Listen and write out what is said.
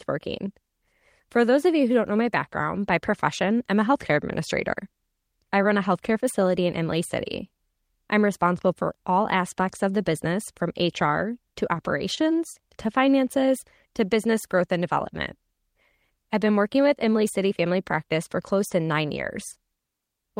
working. For those of you who don't know my background, by profession, I'm a healthcare administrator. I run a healthcare facility in Imlay City. I'm responsible for all aspects of the business from HR to operations to finances to business growth and development. I've been working with Imlay City Family Practice for close to nine years. When